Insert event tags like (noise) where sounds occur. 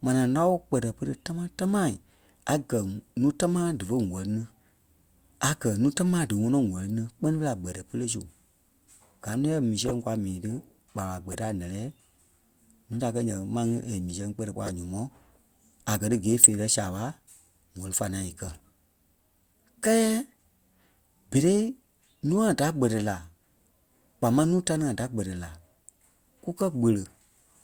Manaa lao kpɛtɛ pere tama-tamaa a gɛ núu dífe wɛlini, a gɛ núu tamaa dí ŋɔnɔ wɛlini kpɛ́ni fêi la gbɛtɛ pere su. (noise) Gaa nɔ yɛɛ mii sɛŋ kwa mii ti ɓa ra gbɛtɛ a nɛlɛɛ nuu da a kɛ́ yɛ̂ maŋ ŋí é mii sɛŋ kpɛtɛ kpɔ́ a nyɔmɔɔ a gɛ ti gîe feerɛ saaɓa wɛli fa ŋaŋ íkɛ. Kɛɛ berei nûa da gbɛtɛ la kpaa máŋ nuu ta ni ŋa da gbɛtɛ la kúkɛ kpele